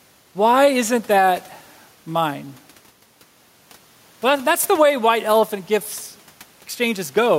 Why isn't that mine? Well, that's the way white elephant gifts exchanges go,